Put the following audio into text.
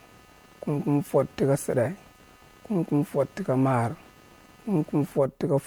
kum- kum fod taka sada, kum- kum fod taka maar, kum- kum fod taka